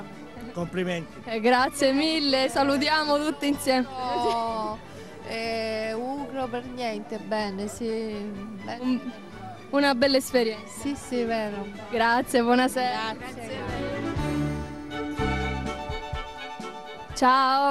veramente. Complimenti. Eh, grazie mille, salutiamo tutti insieme. Oh, eh, ucro per niente, bene, sì. Bene una bella esperienza. Sì, sì, vero. Grazie, buonasera. Grazie. Ciao,